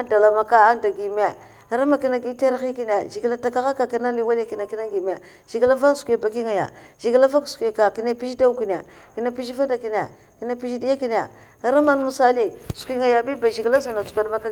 Adala maka adagi mè ara man kinè gi tarihi kinè zhigilè takaha a kinè li wali kine a kine gi me zhigile avan skwi a baki ngaya zhigile avak skwiya aka kine mpez dau kine kina mpeza vanda kine, kina mpez ndiya kine, ara mana misali skwi man ngaya bi ba zhigile azuna nchko man kaga